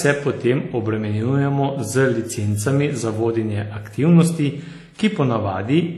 se potem obremenjujemo z licencami za vodenje aktivnosti, ki ponavadi